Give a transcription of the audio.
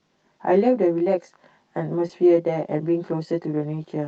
I love the relaxed atmosphere there and being closer to the nature